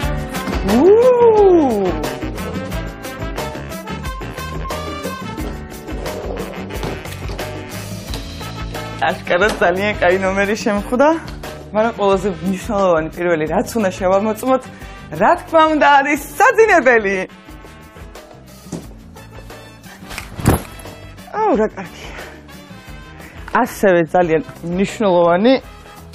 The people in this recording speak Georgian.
აშკარად ძალიან კაი ნომერი შემხვდა. მაგრამ ყველაზე მნიშვნელოვანი პირველი რაც უნდა შევამოწმოთ, რა თქმა უნდა არის საძინებელი. აუ, რა კარგია. ასევე ძალიან მნიშვნელოვანი